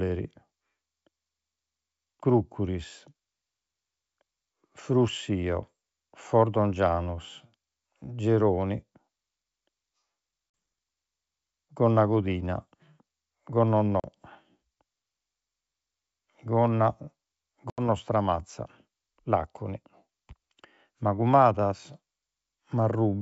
Crucuris Frussio Fordongianus Geroni Gonnacodina Gonnonò Gonnostramatza Laconi Magumadas Marrùbiu